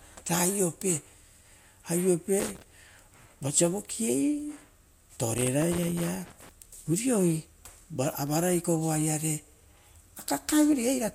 ra aiope, aiope vosia vo kiei, toreai aia avarai kovoa iare. Kakaevure